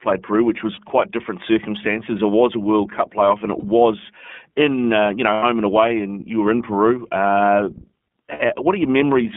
played Peru, which was quite different circumstances. It was a World Cup playoff, and it was in uh, you know home and away, and you were in Peru. Uh, what are your memories